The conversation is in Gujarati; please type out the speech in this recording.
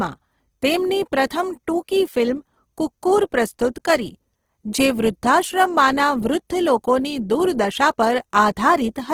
તેમની પ્રથમ ટૂંકી ફિલ્મ 'કુક્કુર' પ્રસ્તુત કરી જે વૃદ્ધાશ્રમમાંના વૃદ્ધ લોકોની દુર્દશા પર આધારિત